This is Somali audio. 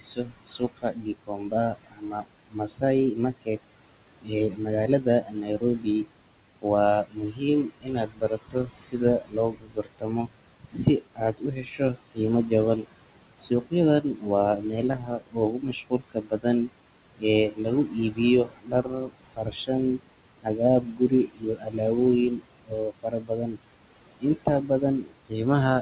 suuqa Gikomba ama Masai Market ee magaalada Nairobi, waa muhiim inaad barato sida loo gorgortamo si aad u hesho qiimo jaban. Suuqyadan waa meelaha ugu mashquulka badan ee lagu iibiyo dhar, farshaxan, agab guri iyo alaabooyin kale oo farabadan. Inta badan qiimaha lagu